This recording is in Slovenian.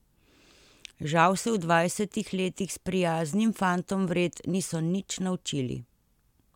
Žal se v dvajsetih letih s prijaznim fantom vred niso nič naučili.